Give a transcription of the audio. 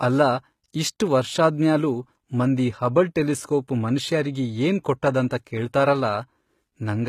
ಅಲ್ಲಾ ಇಷ್ಟ್ ವರ್ಷಾದ್ಮ್ಯಾಲೂ, ಮಂದಿ ಹಬಲ್ ಟೆಲಿಸ್ಕೋಪ್ ಮನಷ್ಯಾರಿಗಿ ಏನ್ ಕೊಟ್ಟದಂತ ಕೇಳ್ತಾರಲಾ ನಂಗ